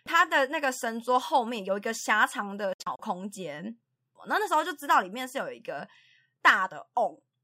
他的那个神桌后面有一个狭长的小空间，那那时候就知道里面是有一个大的瓮，